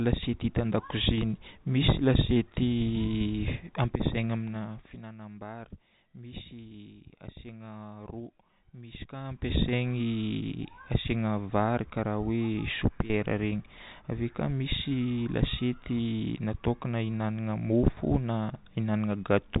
lasety hita an-dakozia: misy lasety ampiasaigna amina fihinanam-bary, misy asiagna ro. Misy ka ampiasaigna asiagna vary karaha hoe soupière regny. Ave ka misy lasety natokagna ihinanagna mofo na ihinanagna gâteau.